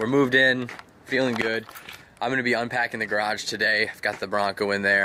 moved in feeling good I'm gonna be unpacking the garage today. I've got the Bronco in there.